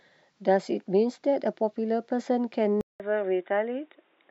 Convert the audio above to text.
does it means that a popular person can never retaliate